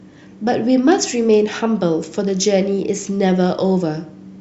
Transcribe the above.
but we must remain humble for the journey is never over